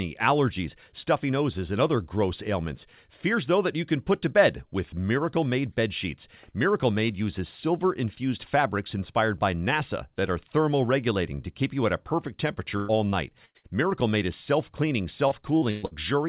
allergies, stuffy noses, and other gross ailments. Fears, though, that you can put to bed with Miracle Made bed sheets. Miracle Made uses silver infused fabrics inspired by NASA that are thermoregulating to keep you at a perfect temperature all night. Miracle Made is self cleaning, self cooling, luxurious,